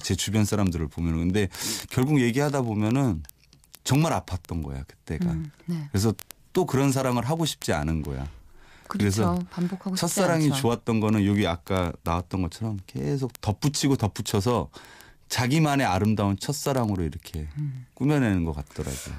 제 주변 사람들을 보면은 근데 결국 얘기하다 보면은 정말 아팠던 거야 그때가. 음, 네. 그래서 또 그런 사랑을 하고 싶지 않은 거야. 그렇죠. 그래서 반복하고 첫사랑이 좋았던 거는 여기 아까 나왔던 것처럼 계속 덧붙이고 덧붙여서 자기만의 아름다운 첫사랑으로 이렇게 음. 꾸며내는 것 같더라고요.